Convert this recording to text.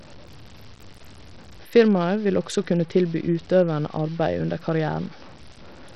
Firmaet vil også kunne tilby utøverne arbeid under karrieren.